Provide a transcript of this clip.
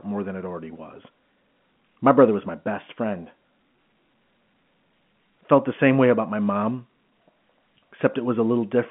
more than it already was. My brother was my best friend. Felt the same way about my mom, except it was a little different.